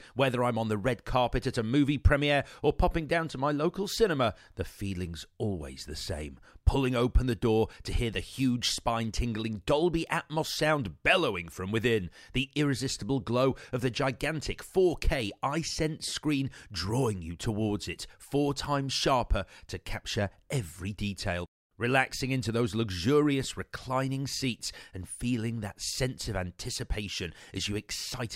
Whether I'm on the red carpet at a movie premiere or popping down to my local cinema, the feeling's always the same. Pulling open the door to hear the huge spine tingling Dolby Atmos sound bellowing from within, the irresistible glow of the gigantic 4K iSense screen drawing you towards it, four times sharper to capture every detail relaxing into those luxurious reclining seats and feeling that sense of anticipation as you excitedly